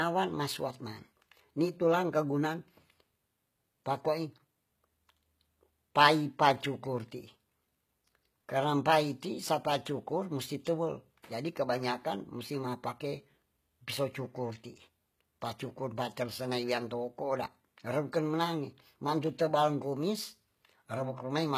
kenawan masuat man ni tulang kagunan pak wa it pai pacukur ti keram pai ti sapa cukur musti tebel jadi kebanyakan musi ma pake piso cukur ti pa cukur bater senai wian to koda erepken menangi mang tu tebal kumis rebok rumeng